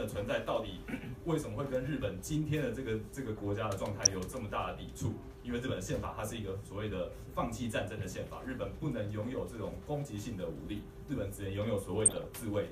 的存在到底为什么会跟日本今天的这个这个国家的状态有这么大的抵触？因为日本宪法它是一个所谓的放弃战争的宪法，日本不能拥有这种攻击性的武力。日本只能拥有所谓的自卫